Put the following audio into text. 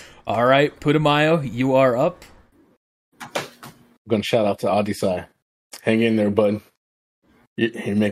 All right, Putumayo, you are up. I'm gonna shout out to Ajisai. Hang in there, bud. You're making